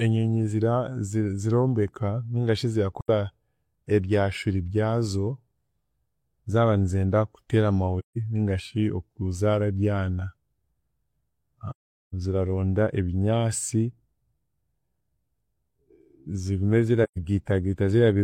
Enyonyi zira zi- zirombeka ningashi zirakora eryashuri ryazo zaaba nizenda kuteera amahuri ningashi okuzaara ebyana ziraronda ebinyaasi, zigume zirabigiitagiita